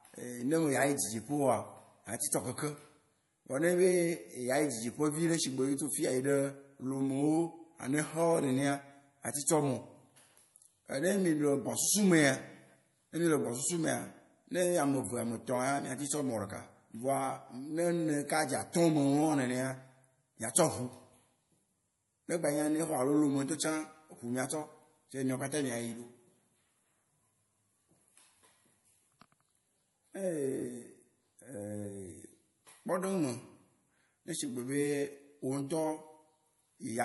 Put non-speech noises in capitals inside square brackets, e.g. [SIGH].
ne me dza ayi dzidzi ƒe oa, ate tsɔ keke. Vɔa ne nyi be edza yi dzidzi ƒe viɖe sigbe be tso fiya yiɖe Lome wó, Anexɔ wó nenea, ate tsɔ emɔ. [HESITATION] ne mì le egbɔ susu mea, ne mì le egbɔ susu mea, ne ame eve, ame etɔ yea, mìa teŋu tsɔ mɔ ɖeka. Vɔa, ne mì le kaka dze atɔ me mawó nenea, mìa tsɔ ʋu. Ne gba nyi ame ame ene ŋutɔ tsã, eʋu mìa tsɔ, tsae mìa kpata mìa yi. [HESITATION] kpɔɖeŋu me, ne sigbe be wò ŋutɔ yea